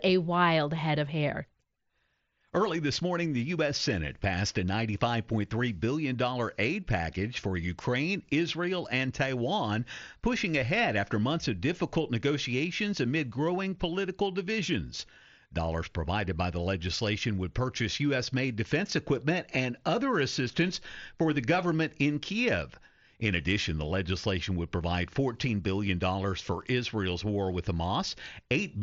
a wild head of hair. Early this morning, the U.S. Senate passed a $95.3 billion aid package for Ukraine, Israel, and Taiwan, pushing ahead after months of difficult negotiations amid growing political divisions. Dollars provided by the legislation would purchase U.S. made defense equipment and other assistance for the government in Kiev. In addition, the legislation would provide $14 billion for Israel's war with Hamas, $8